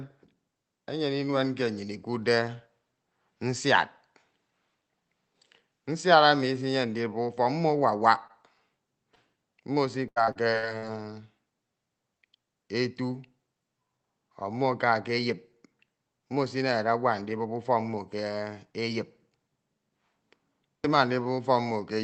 enyene inuen kied nmyin ikuudde nsiad, nsiad emi isiyem ndibup ufọk mmo awawak, mmo esika ke etu or mmo eka ke egip. Mmo esineñede awok ndibup ufok mmo ke eyip, mmo